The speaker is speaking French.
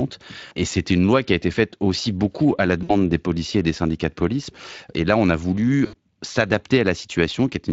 Et c'était une loi qui a été faite aussi beaucoup à la demande des policiers et des syndicats de police. Et là, on a voulu s'adapter à la situation, qui était